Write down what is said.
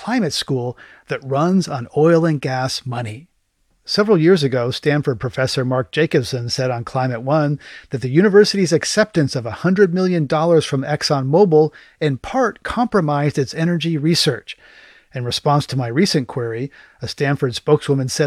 climate school that runs on oil and gas money. Several years ago, Stanford professor Mark Jacobson said on Climate One that the university's acceptance of $100 million from ExxonMobil in part compromised its energy research. In response to my recent query, a Stanford spokeswoman said